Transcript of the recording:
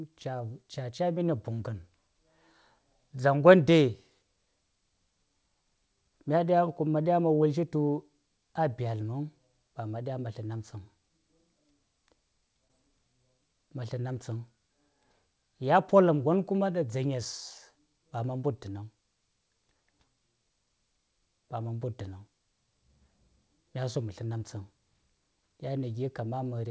ca-ca ca mi na buŋgan, dzaŋgon de, mya ɗya ma wulshi tu a byatlam maŋ, ba ma̱ ɗya ma̱ sla namtsaŋ ma̱ sla namtsaŋ, ya polam kuma ka dzaŋes, ba ma̱ mbud danvaŋ-ba ma̱ mbud dan vaŋ, mya suma sla namtsaŋ. Yan na gin kam a mari